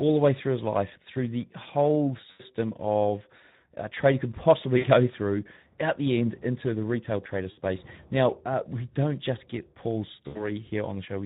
all the way through his life, through the whole system of uh, trader could possibly go through at the end into the retail trader space. Now, uh, we don't just get Paul's story here on the show, we